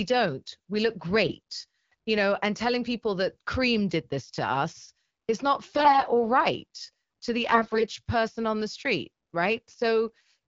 don't. We look great, you know, and telling people that cream did this to us is not fair or right to the average person on the street, right? So,